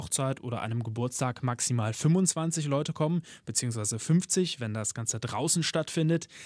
Hochzeit oder einem Geburtstag maximal 25 Leute kommen, beziehungsweise 50, wenn das Ganze draußen stattfindet.